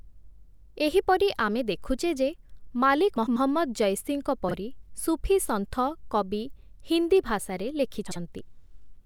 ଏହିପରି ଆମେ ଦେଖୁଛେ ଯେ, ମାଲିକ ମହମ୍ମଦ ଜୈସିଙ୍କ ପରି, ସୁଫିସନ୍ଥ କବି ହିନ୍ଦୀ ଭାଷାରେ ଲେଖିଛନ୍ତି ।